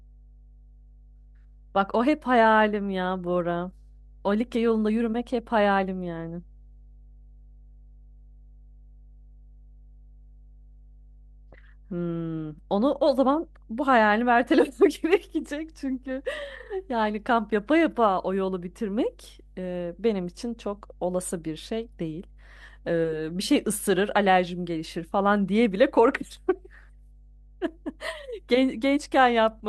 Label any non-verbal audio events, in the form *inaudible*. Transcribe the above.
Bak o hep hayalim ya Bora. O like yolunda yürümek hep hayalim yani. Hmm, Onu o zaman bu hayalini ertelemek *laughs* gerekecek çünkü *laughs* yani kamp yapa yapa o yolu bitirmek e, benim için çok olası bir şey değil. E, bir şey ısırır, alerjim gelişir falan diye bile korkarım. *laughs* Gen- gençken